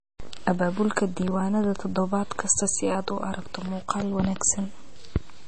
Abaabulka diiwaanada toddobaad kasta si aad u aragto muuqaal wanaagsan.